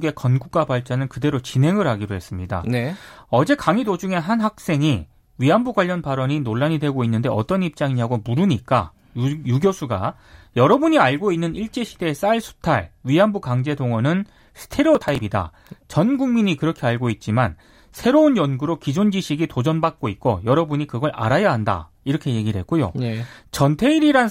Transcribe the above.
건국과 발전은 그대로 진행을 하기로 했습니다. 네. 어제 강의 도중에 한 학생이 위안부 관련 발언이 논란이 되고 있는데 어떤 입장이냐고 물으니까 유, 유 교수가 여러분이 알고 있는 일제시대의 쌀수탈, 위안부 강제 동원은 스테레오타입이다. 전 국민이 그렇게 알고 있지만 새로운 연구로 기존 지식이 도전받고 있고 여러분이 그걸 알아야 한다. 이렇게 얘기를 했고요. 네. 전태일이란